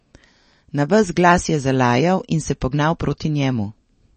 Na ves glas je zalajal in se pognal proti njemu.